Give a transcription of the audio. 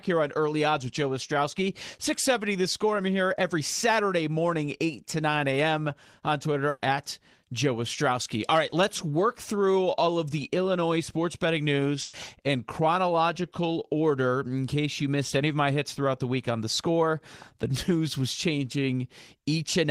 here on Early Odds with Joe Ostrowski. 670 the score. I'm here every Saturday morning, 8 to 9 a.m. on Twitter at Joe Ostrowski. All right, let's work through all of the Illinois sports betting news in chronological order in case you missed any of my hits throughout the week on the score. The news was changing each and